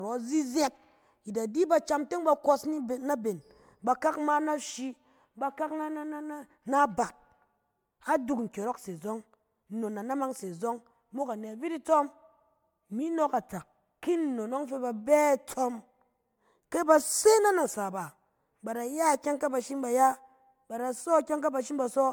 zizɛɛt, i da di bacam teng ba kɔs naben, bakak ma na shi, bakak na-na-na abat, aduk nkyɔrɔng se zɔng, nnon nanaman se zɔng, mok anɛ? Vit itsɔm. Imi nɔɔk atsak, ki nnon ɔng fɛ ba bɛ itsɔm, ke ba se na nasa bá, ba da ya ikyɛng fɛ ba shim ba ya, ba da sɔ ikyɛng fɛ ba shim ba sɔ,